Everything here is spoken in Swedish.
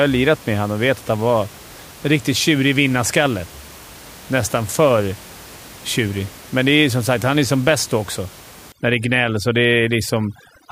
har lirat med honom och vet att han var riktigt tjurig vinnarskalle nästan för tjurig. Men det är som sagt, han är som bäst också. När det gnälls och det är liksom...